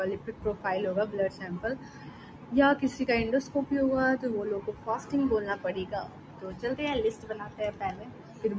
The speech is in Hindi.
लिपिड प्रोफाइल होगा ब्लड सैंपल या किसी का इंडोस्कोपी होगा तो वो लोग को फास्टिंग बोलना पड़ेगा तो चलते हैं लिस्ट बनाते हैं पहले फिर